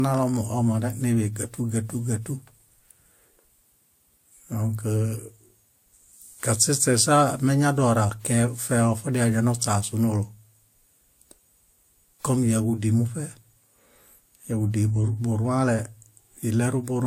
muhomorek néḃe gátu, gátu, gátu. Kaśeśesa meñadora ke- feho fodialedianośasu nólo. Kom yáġudi muṗe, yáġudi buruãle iɭeruburuõ